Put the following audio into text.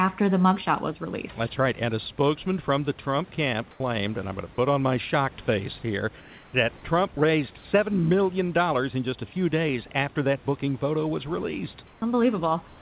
after the mugshot was released. That's right. And a spokesman from the Trump camp claimed, and I'm going to put on my shocked face here, that Trump raised $7 million in just a few days after that booking photo was released. Unbelievable.